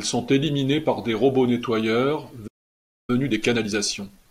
sont éliminées par des robots nettoyeurs venus des canalisations.